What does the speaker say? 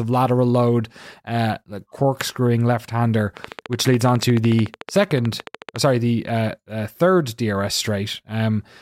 of lateral load, uh, like corkscrewing left hander, which leads on to the second, oh, sorry, the uh, uh, third DRS straight. Um,